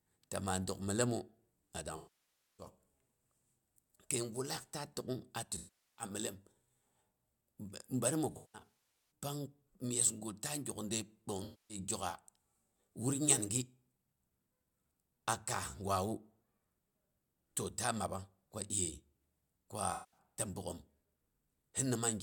ta ma dok myellemu ma dangmi suwak kai gu lak ta a tokhn a ti myellem bari mi kwana pang mesguh ta gyokl dai ɓongnongyey gyokha wur nyangi a kaah gwa wu to ta mabbang ko ai kwa ta bogghom hin na mang